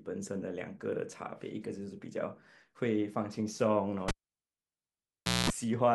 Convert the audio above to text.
本身的两个的差别，一个就是比较会放轻松，然后喜